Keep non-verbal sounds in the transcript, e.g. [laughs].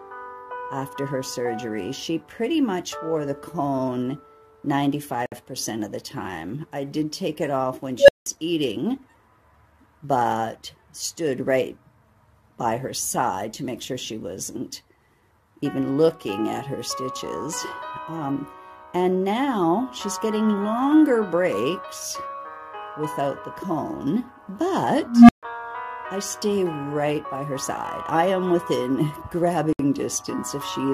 after her surgery, she pretty much wore the cone 95% of the time. I did take it off when was eating, but stood right by her side to make sure she wasn't even looking at her stitches. Um, and now she's getting longer breaks without the cone, but I stay right by her side. I am within [laughs] grabbing distance if she